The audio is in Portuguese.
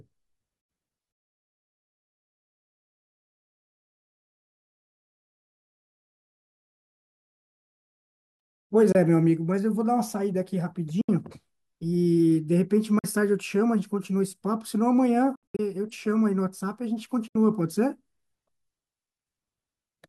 Pois é, meu amigo, mas eu vou dar uma saída aqui rapidinho e de repente mais tarde eu te chamo, a gente continua esse papo, senão amanhã de- eu te chamo aí no WhatsApp e a gente continua, pode ser?